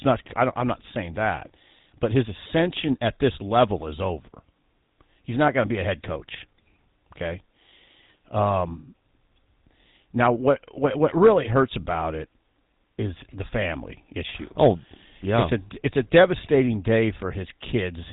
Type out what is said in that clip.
not. I am not saying that, but his ascension at this level is over. He's not going to be a head coach. Okay. Um, now, what, what what really hurts about it is the family issue. Oh, yeah. It's a it's a devastating day for his kids,